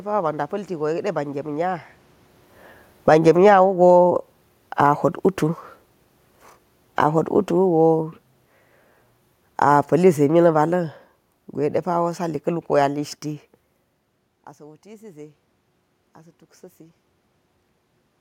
depawo ba da̱ pa̱l ti go yek de ba ga̱m nya, ba gem nya wugo a hot wutu, a hot wutu wugo a pa̱li ze milba̱ lịn gwe de pawo sali ka̱lu lish ti asa̱ wutisi ze a sa̱ tuk sa̱ si